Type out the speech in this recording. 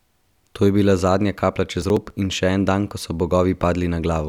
To je bila zadnja kaplja čez rob in še en dan, ko so bogovi padli na glavo!